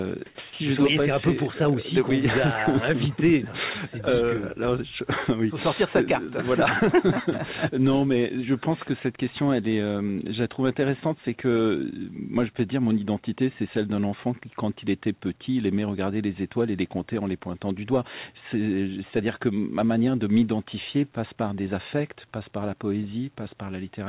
si je dois c'est un peu pour ça euh, aussi qu'on vous a invité. Euh, que... oui. Faut sortir sa carte. Euh, voilà. non, mais je pense que cette question, elle est, euh, je la trouve intéressante, c'est que moi, je peux dire, mon identité, c'est celle d'un enfant qui, quand il était petit, il aimait regarder les étoiles et les compter en les pointant du doigt. C'est-à-dire que ma manière de m'identifier passe par des affects, passe par la poésie, passe par la